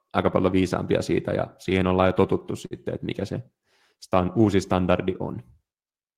aika paljon viisaampia siitä ja siihen ollaan jo totuttu sitten, että mikä se uusi standardi on.